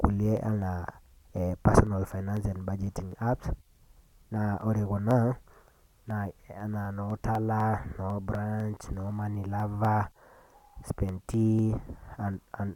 kulie anaa personal finance and budgeting apps, naa ore kuna, anaa noo TALA, noo Branch, noo Money lover, Spendee